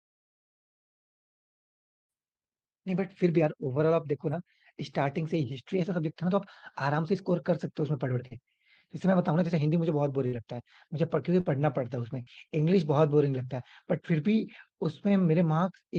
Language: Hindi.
नहीं बट फिर भी यार ओवरऑल आप देखो ना स्टार्टिंग से ही हिस्ट्री ऐसा सब्जेक्ट था ना तो आप आराम से स्कोर कर सकते हो उसमें पढ़ पढ़ के जैसे मैं बताऊँ ना जैसे हिंदी मुझे बहुत बोरिंग लगता है मुझे पढ़, क्योंकि पढ़ना पड़ता है उसमें इंग्लिश बहुत बोरिंग लगता है बट फिर भी उसमें मेरे मार्क्स